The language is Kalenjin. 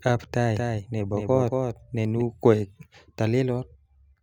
ab tai nebo kot nenuu koek talelot